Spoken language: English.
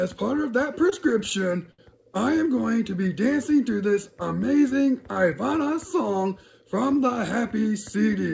as part of that prescription, I am going to be dancing to this amazing Ivana song from the Happy CD.